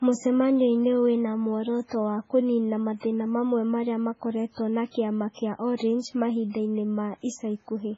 mũcemanio-inĩ wĩ na muoroto wa kũniina mathĩĩna mamwe marĩa makoretwo na kĩama kĩa Orange mahindainĩ ma ica ikuhĩ.